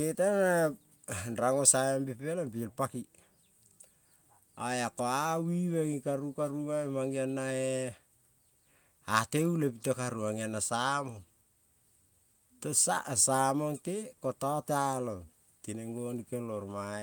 teng-e rango saveembe peleng piel paki, oia ko-avaie ging karung karungave mang-geong nae ate ule pite karung man-geong nae samong, tong sa somong te ko ta tealong tineng gonikel-mo rong mangae